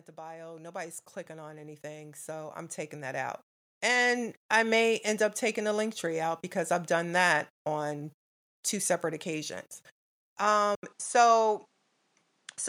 at the bio nobody's clicking on anything so i'm taking that out and i may end up taking the link tree out because i've done that on two separate occasions um so so